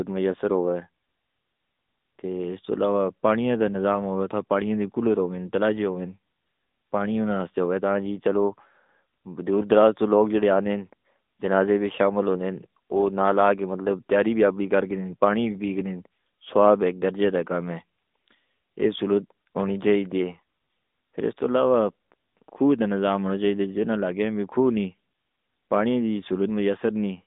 میں یسر ہووے کہ اس تو علاوہ پانی دا نظام ہووے تھا پانی اندی کولر ہوویں۔ طلع جیویں پانی انہیں استعمال ہے تان جی چلو دور دراز تو لوگ جڑے آنے جنازے بھی شامل ہونے وہ نا لائے کہ مطلب تیاری بھی اپنی کر کے پانی بھی پی کے سواب ایک درجے دا کام ہے یہ صورت ہونی چاہیے دی۔ پھر اس تو علاوہ کھو دا نظام ہونی چاہیے دی جنہاں لگے ہیں کہ کھو نہیں پانی اندی صورت میں یسر نہیں۔